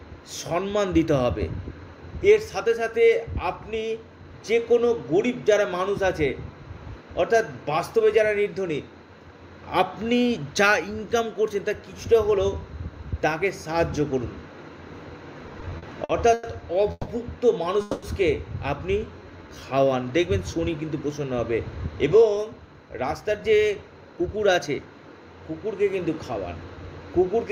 সম্মান দিতে হবে এর সাথে সাথে আপনি যে কোনো গরিব যারা মানুষ আছে অর্থাৎ বাস্তবে যারা নির্ধনী আপনি যা ইনকাম করছেন তা কিছুটা হলেও তাকে সাহায্য করুন অর্থাৎ অভুক্ত মানুষকে আপনি খাওয়ান দেখবেন শনি কিন্তু প্রসন্ন হবে এবং রাস্তার যে কুকুর আছে কুকুরকে কিন্তু খাওয়ান কুকুরকে